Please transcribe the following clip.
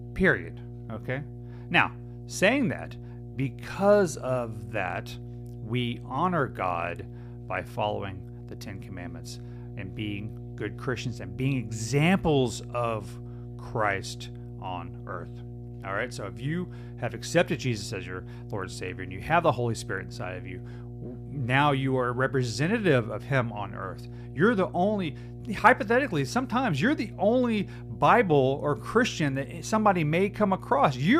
Period. Okay? Now, saying that, because of that, we honor God by following the 10 commandments and being good Christians and being examples of Christ on earth. All right. So if you have accepted Jesus as your Lord and Savior and you have the Holy Spirit inside of you, now you are representative of him on earth. You're the only, hypothetically, sometimes you're the only Bible or Christian that somebody may come across. You're